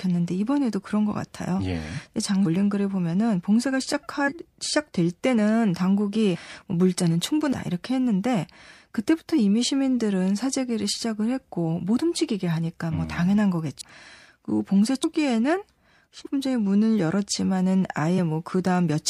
일으켰는데 이번에도 그런 것 같아요. 예. 장수혜가 올린 글을 보면은 봉쇄가 시작할 시작될 때는 당국이 뭐 물자는 충분하다 이렇게 했는데 그때부터 이미 시민들은 사재기를 시작을 했고 못 움직이게 하니까 뭐 음. 당연한 거겠죠. 그 봉쇄 초기에는 신협품죄의 문을 열었지만은 아예 뭐그 다음 며칠